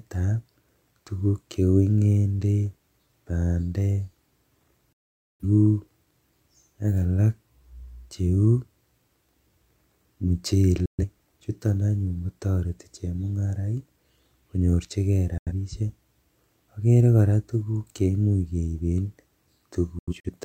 tukuk cheuu ng'endek, bandek, ndekuk, ak alaak cheuu muchelek, chuton anyuun kotoretii chemung'araik konyorchikee rabishek, okeree kora tukuk cheimuch keibeen tukuchuton